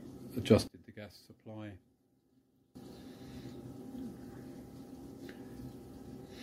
adjusted the gas supply.